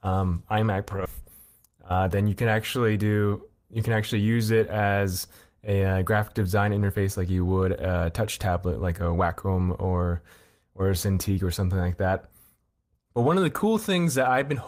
um, iMac Pro uh, then you can actually do you can actually use it as a, uh, graphic design interface like you would a touch tablet like a Wacom or or a Cintiq or something like that. But one of the cool things that I've been